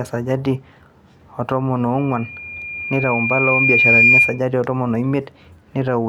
e sajati etomon oonguan, neitau impala o mbiasharani esajati e tomon o imiet neitau